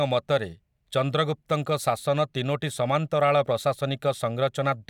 ମତରେ ଚନ୍ଦ୍ରଗୁପ୍ତଙ୍କ ଶାସନ ତିନୋଟି ସମାନ୍ତରାଳ ପ୍ରଶାସନିକ ସଂରଚନା